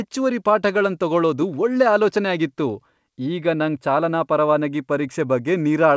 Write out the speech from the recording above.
ಹೆಚ್ಚುವರಿ ಪಾಠಗಳನ್ ತಗೊಳುದು ಒಳ್ಳೆ ಆಲೋಚನೆ ಆಗಿತ್ತು.!ಈಗ ನಂಗ್ ಚಾಲನಾ ಪರವಾನಗಿ ಪರೀಕ್ಷೆ ಬಗ್ಗೆ ನಿರಾಳ